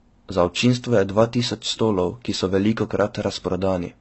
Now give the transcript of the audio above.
Za občinstvo je dva tisoč stolov, ki so velikokrat razprodani.